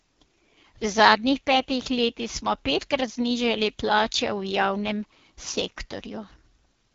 V zadnjih petih letih smo petkrat znižali plače v javnem sektorju.